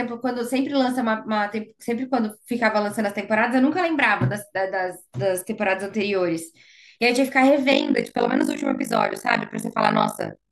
exemplo, quando sempre lança uma, uma tem- sempre quando ficava lançando as temporadas, eu nunca lembrava das, da- das, das temporadas anteriores. E aí eu tinha que ficar revendo, tipo, pelo menos o último episódio, sabe? Pra você falar, nossa,